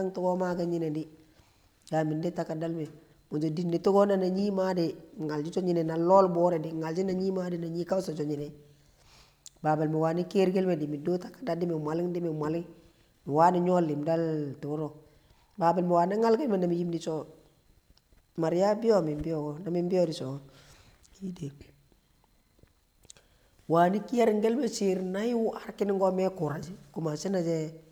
nyi̱ne̱ ni? min dekel takitar mi so din ne tuko̱ na nyima tee ni mwe shi na lo̱l bo̱re̱ di̱ bal mo̱ wani̱ ye̱rke̱l me̱ di̱ mi̱ mwa Bal me̱ wani̱ nyalke̱l me̱ so marya biyo wani kerin kel me shir nai har ki̱ni̱n ko̱ me̱ ko̱ra shi.